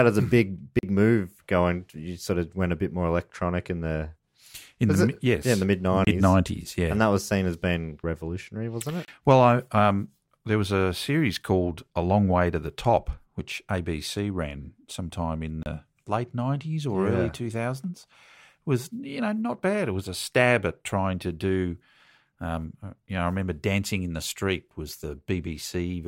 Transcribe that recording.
as a big big move going. You sort of went a bit more electronic in the in was the, it? yes, yeah, in the mid nineties, mid nineties, yeah, and that was seen as being revolutionary, wasn't it? Well, I, um, there was a series called A Long Way to the Top, which ABC ran sometime in the late nineties or yeah. early two thousands. Was you know not bad. It was a stab at trying to do. Um, you know, I remember Dancing in the Street was the BBC